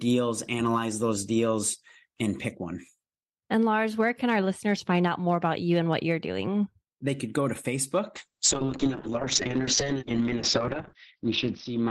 deals, analyze those deals, and pick one. And Lars, where can our listeners find out more about you and what you're doing? They could go to Facebook. So, looking up Lars Anderson in Minnesota, you should see